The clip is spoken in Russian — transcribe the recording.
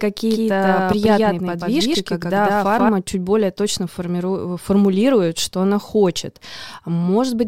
какие-то приятные подвижки, когда фарма чуть более точно формиру... формулирует, что она хочет? Может быть,